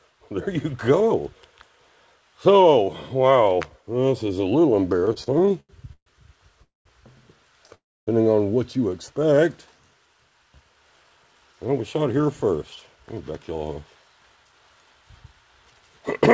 there you go. So, wow, this is a little embarrassing. Depending on what you expect. Well, we shot here first. Let me back y'all